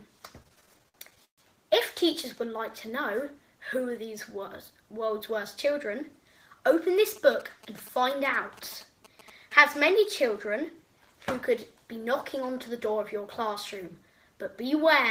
If teachers would like to know who are these worst, world's worst children, Open this book and find out. Has many children who could be knocking onto the door of your classroom. But beware,